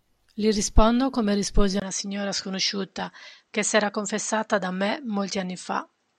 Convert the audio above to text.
Gli rispondo come risposi a una signora sconosciuta, che s'era confessata da me molti anni fa.